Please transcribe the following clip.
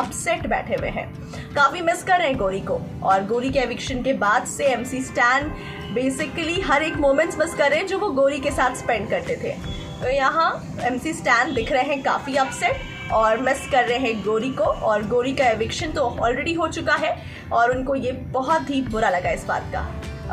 upset बैठे हुए हैं काफ़ी मिस कर रहे हैं गोरी को और गोरी के एविक्शन के बाद से एमसी स्टैन बेसिकली हर एक मोमेंट्स मिस कर रहे हैं जो वो गोरी के साथ स्पेंड करते थे तो यहाँ सी स्टैन दिख रहे हैं काफ़ी अपसेट और मिस कर रहे हैं गोरी को और गोरी का एविक्शन तो ऑलरेडी हो चुका है और उनको ये बहुत ही बुरा लगा इस बात का